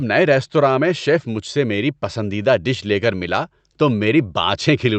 نئے ریستوراں میں شیف مجھ سے میری پسندیدہ ڈش لے کر ملا تو میری باچھیں کھل